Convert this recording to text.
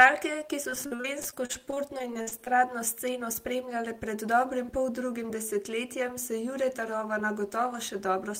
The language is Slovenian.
Bralke, ki so slovensko športno in estradno sceno spremljale pred dobrim poldrugim desetletjem, se Jureta Rovana gotovo še dobro